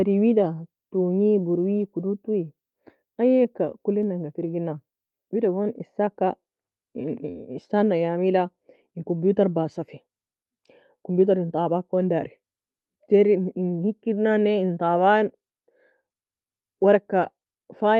Assari wida tungi burwi kodod tou ayie ka kuliy nanga firgina. Wida gon essaka esan ايام in computer basafie. Computer in طابعة akon dari. Terin hiker nan ne طابعة. ورق ka